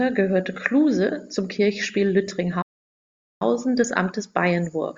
gehörte Cluse zum Kirchspiel Lüttringhausen des Amtes Beyenburg.